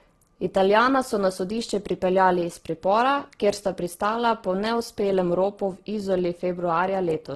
Italijana so na sodišče pripeljali iz pripora, kjer sta pristala po neuspelem ropu v Izoli februarja letos.